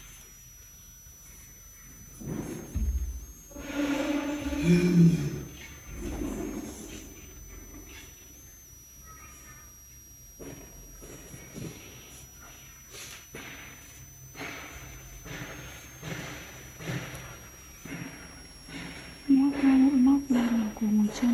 móc hai mũi móc lên một chân